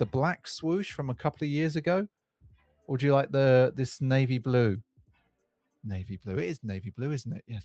the black swoosh from a couple of years ago? Or do you like the this navy blue? Navy blue. It is navy blue, isn't it? Yes,